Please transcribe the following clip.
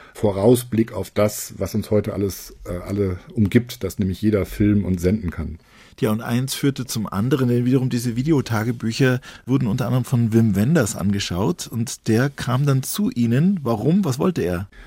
Vorausblick auf das, was uns heute alles äh, alle umgibt, dass nämlich jeder filmen und senden kann. Die und eins führte zum anderen, denn wiederum diese Videotagebücher wurden unter anderem von Wim Wenders angeschaut und der kam dann zu Ihnen. Warum? Was wollte er?